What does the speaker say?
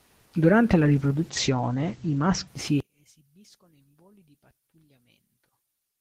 Durante la riproduzione i maschi si esibiscono in voli di pattugliamento.